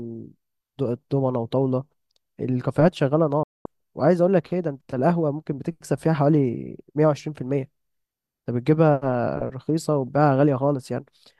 دو- دومنة وطاولة الكافيهات شغالة نار وعايز أقول لك إيه ده أنت القهوة ممكن بتكسب فيها حوالي 120% أنت بتجيبها رخيصة وبتبيعها غالية خالص يعني